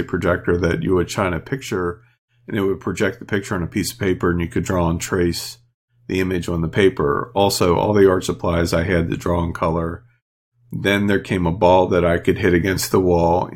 projector that you would shine a picture, and it would project the picture on a piece of paper, and you could draw and trace the image on the paper. Also, all the art supplies I had to draw in color. Then there came a ball that I could hit against the wall